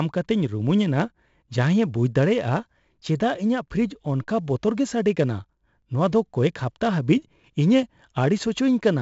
ᱠᱟᱛᱮᱧ ᱨᱩᱢᱩᱧ ᱮᱱᱟ ᱡᱟᱦᱟᱸᱭ ᱮ ᱵᱩᱡᱷ ᱫᱟᱲᱮᱭᱟᱜᱼᱟ ᱪᱮᱫᱟᱜ ᱤᱧᱟᱹᱜ ᱯᱷᱨᱤᱡᱽ ᱚᱱᱠᱟ ᱵᱚᱛᱚᱨ ᱜᱮᱭ ᱥᱟᱹᱰᱮ ᱠᱟᱱᱟ ᱼ ᱱᱚᱶᱟ ᱫᱚ ᱠᱚᱭᱮᱠ ᱦᱟᱯᱛᱟ ᱦᱟᱹᱵᱤᱡ ᱤᱧᱮ ᱟᱹᱲᱤᱥ ᱦᱚᱪᱚᱭᱤᱧ ᱠᱟᱱᱟ